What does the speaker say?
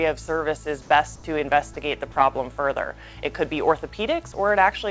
of service is best to investigate the problem further. It could be orthopedics or it actually